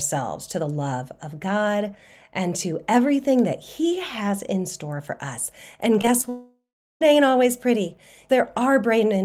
ourselves to the love of God and to everything that He has in store for us. And guess ain't always pretty. There are brain